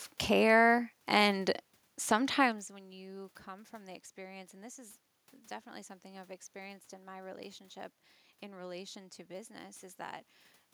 care. And sometimes when you come from the experience, and this is definitely something I've experienced in my relationship in relation to business is that